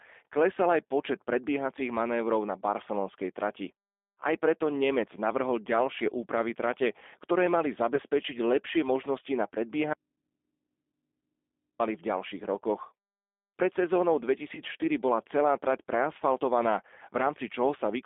klesal aj počet predbiehacích manévrov na barcelonskej trati. Aj preto Nemec navrhol ďalšie úpravy trate, ktoré mali zabezpečiť lepšie možnosti na predbiehanie v ďalších rokoch. Pred sezónou 2004 bola celá trať preasfaltovaná, v rámci čoho sa